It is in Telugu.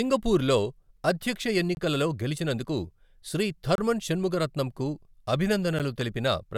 సింగపూర్ లో అధ్యక్షఎన్నికలలో గెలిచినందుకు శ్రీ థర్మన్ శణ్ముగరత్నంకు అభినందనలు తెలిపిన